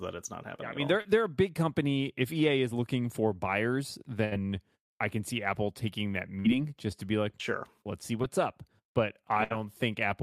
that it's not happening. Yeah, I mean, they're they're a big company. If EA is looking for buyers, then I can see Apple taking that meeting just to be like, sure, let's see what's up. But yeah. I don't think